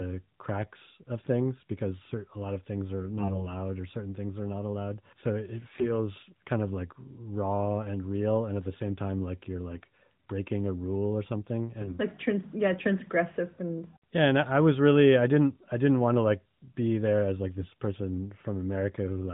the cracks of things because a lot of things are not allowed or certain things are not allowed so it feels kind of like raw and real and at the same time like you're like breaking a rule or something and like trans yeah transgressive and yeah and I, I was really i didn't i didn't want to like be there as like this person from america who like